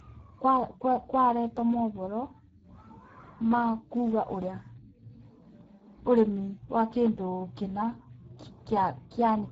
kwarehwo mohoro ma kuuga ũrĩa ũrĩmi wa kĩndũ kĩna ũrĩa